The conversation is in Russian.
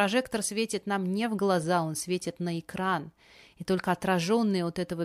прожектор светит нам не в глаза, он светит на экран. И только отраженный от этого